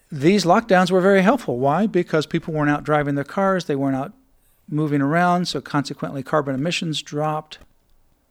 these lockdowns were very helpful. Why? Because people weren't out driving their cars, they weren't out moving around, so consequently, carbon emissions dropped.